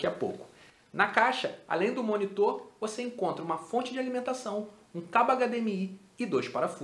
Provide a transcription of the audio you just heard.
a pouco. Na caixa, além do monitor, você encontra uma fonte de alimentação, um cabo HDMI e dois parafusos.